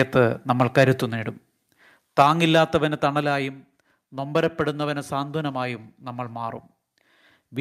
സമയത്ത് നമ്മൾ കരുത്തു നേടും താങ്ങില്ലാത്തവന് തണലായും നൊമ്പരപ്പെടുന്നവന് സാന്ത്വനമായും നമ്മൾ മാറും